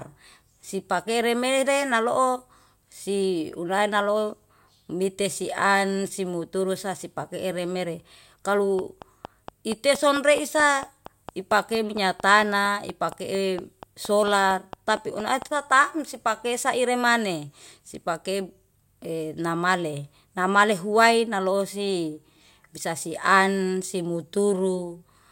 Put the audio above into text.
Sipakere mere naloo si unai naloo mite sian, simuturu sisapake ere mere kalu ite onreisa ipake minyak tanah, ipeke solar, tapi un aitatamsi pake saire maneh. Sipake namale, namali huwai naloosi bisa sian, simuturu.